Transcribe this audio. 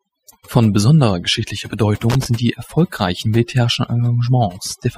Von besonderer geschichtlicher Bedeutung sind die erfolgreichen militärische Engagements der